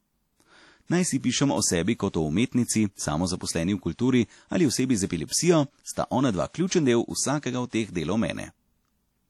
Najsi pišem o sebi kot o umetnici, samozaposleni v kulturi ali osebi z epilepsijo, sta onadva ključen del vsakega od teh delov mene.